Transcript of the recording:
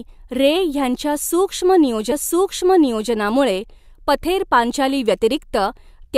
रे ह्यांच्या सूक्ष्म नियोजनामुळे, पथेर पांचाली व्यतिरिक्त